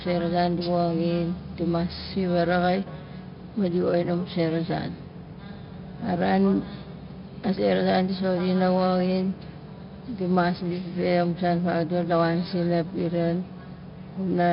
sera zan di woxin di mas si vaaraxai ma di woxin amu sera zan a ran a zera zan di soxot dina woxin di mas lis be amu san fakdul ka wan sina piran kuna